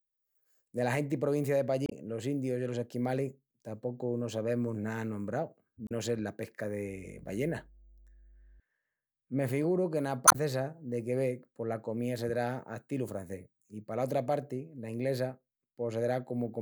Dela genti provincia de pallí, los indius i los esquimalis, tapocu no sabemus ná anombrau, de no sel la pesca de ballenas. Me figuru que ena francesa de Quebec, pos la comía sedrá astilu francés i pala otra parti, la inglesa, pos sedrá comu